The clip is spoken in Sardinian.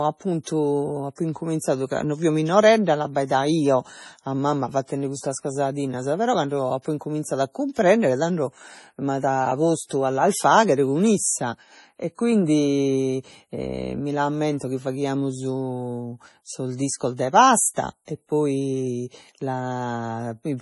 appuntu apo incominzadu, cando fio minoredda, l'abbaidaio a mamma fattende custas casadinas, però cando apo incominzadu a cumprender tando m'at postu a las fagher cun issa, e quindi mi l'ammento chi faghiamus sos discos de pasta, e poi la bi